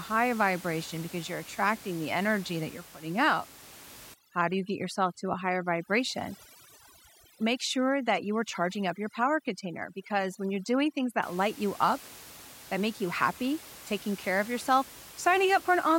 higher vibration because you're attracting the energy that you're putting out. How do you get yourself to a higher vibration? Make sure that you are charging up your power container because when you're doing things that light you up, that make you happy, taking care of yourself, signing up for an